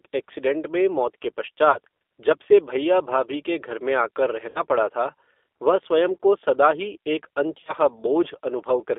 accident में मौत के पश्चात, जब से भैया भाभी के घर में आ कर रहना पड़ा था, वह स्वयं को, सदा ही एक अनचाहा बोझ, अनुभव